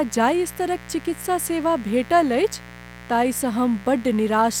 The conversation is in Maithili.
जाहि स्तर क चिकित्सा सेवा भेटल अछि ताहिसँ हम बड्ड निराश